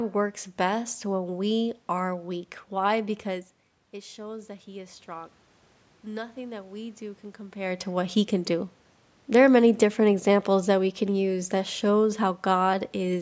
works best when we are weak. Why? Because it shows that He is strong. Nothing that we do can compare to what He can do. There are many different examples that we can use that shows how God is